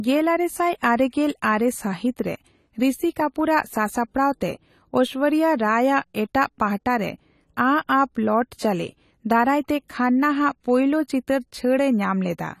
ᱜᱮᱞᱟᱨᱮᱥᱟᱭ ᱟᱨᱮᱜᱮᱞ ᱟᱨᱮ ᱥᱟᱹᱦᱤᱛ ᱨᱮ ᱨᱤᱥᱤ ᱠᱟᱹᱯᱩᱨ ᱟᱜ ᱥᱟᱥᱟᱯᱟᱲᱟᱣ ᱛᱮ ᱳᱭᱥᱳᱨᱡᱚ ᱨᱟᱭ ᱟᱜ ᱮᱴᱟᱜ ᱯᱟᱦᱴᱟ ᱨᱮ 'ᱟ ᱚᱵ ᱞᱟᱣᱴ ᱪᱚᱞᱮ' ᱫᱟᱨᱟᱭ ᱛᱮ ᱠᱷᱟᱱᱱᱟ ᱟᱜ ᱯᱳᱭᱞᱳ ᱪᱤᱛᱟᱹᱨ ᱪᱷᱟᱹᱲᱼᱮ ᱧᱟᱢ ᱞᱮᱫᱟ ᱾